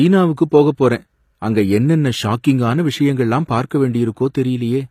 சீனாவுக்கு போகப் போறேன், அங்க என்னென்ன ஷாக்கிங்கான விஷயங்கள்லாம் பார்க்க வேண்டியிருக்கோ தெரியலயே!